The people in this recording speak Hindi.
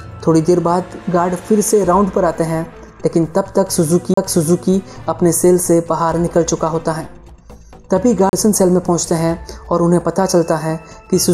थोड़ी देर बाद गार्ड फिर से राउंड पर आते हैं लेकिन तब तक सुजुकी अपने सेल से बाहर निकल चुका होता है तभी गार्ड आइसोलेशन सेल में पहुंचते हैं और उन्हें पता चलता है कि